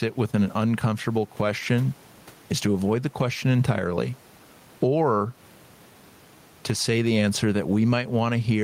sit with an uncomfortable question is to avoid the question entirely or to say the answer that we might want to